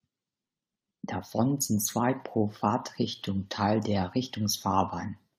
Davon sind zwei pro Fahrtrichtung Teil der Richtungsfahrbahn.